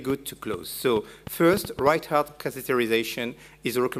good to close. So first, right heart catheterization is